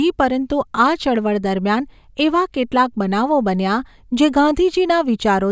પરંતુ આ ચળવળ દરમિયાન એવાં કેટલાક બનાવો બન્યા જે ગાંધીજીના વિચારોથી